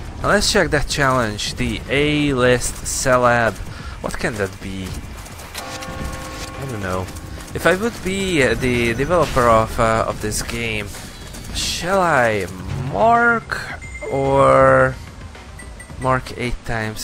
Now let's check that challenge, the A-list celeb. What can that be? I don't know. If I would be uh, the developer of, uh, of this game, shall I mark or mark eight times